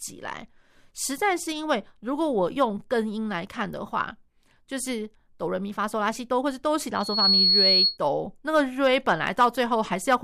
级来，实在是因为如果我用根音来看的话，就是哆瑞咪发嗦拉西哆，或是哆西哆嗦发咪瑞哆，那个瑞本来到最后还是要回